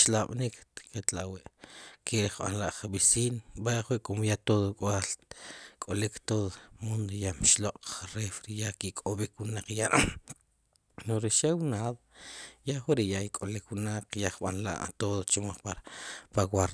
xlab'nik ke tlawi', ke b'anla' q vecinos, va aji' ya todo k'o ajl, k'olik todo mundo ya mix looq' k refri, ya ki' k'ob' wnaq ya nu ri xew nada, ya ajk'ori' ik'olok wnaq, yakb'anla' todo chemo para, para